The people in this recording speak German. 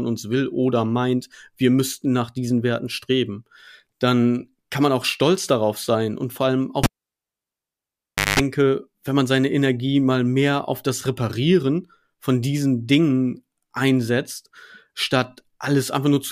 uns will oder meint, wir müssten nach diesen Werten streben. Dann kann man auch stolz darauf sein und vor allem auch denke, wenn man seine Energie mal mehr auf das Reparieren von diesen Dingen einsetzt, statt alles einfach nur zu